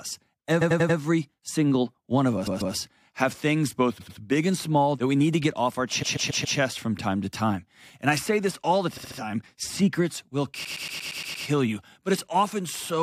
us, every single one of us, have things both big and small that we need to get off our chest from time to time. And I say this all the time secrets will kill you, but it's often so